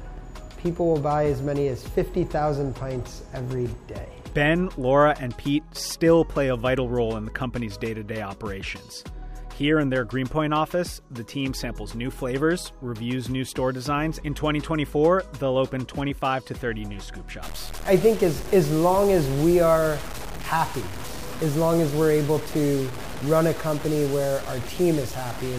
people will buy as many as 50,000 pints every day. Ben, Laura, and Pete still play a vital role in the company's day to day operations. Here in their Greenpoint office, the team samples new flavors, reviews new store designs. In 2024, they'll open 25 to 30 new scoop shops. I think as, as long as we are happy, as long as we're able to run a company where our team is happy and